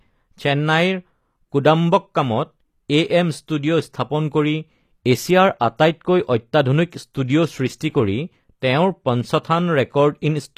চেন্নাইৰ কোডাম্বক্কামত AM studio স্থাপন কৰি এছিয়াৰ আটাইতকৈ অত্যাধুনিক ষ্টুডিঅ' সৃষ্টি কৰি তেওঁৰ পঞ্চথান ৰেকৰ্ড ইন